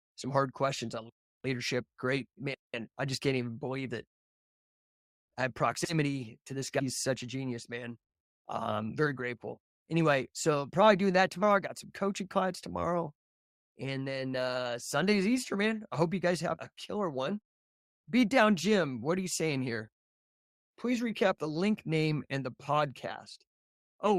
Some hard questions on leadership. Great man. I just can't even believe that I have proximity to this guy. He's such a genius, man. Um, very grateful. Anyway, so probably doing that tomorrow. I got some coaching clients tomorrow. And then uh Sunday's Easter, man. I hope you guys have a killer one. Beat down Jim. What are you saying here? please recap the link name and the podcast. Oh,